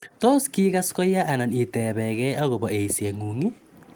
To kiikas koya anan itepe gee akopa eisengung' i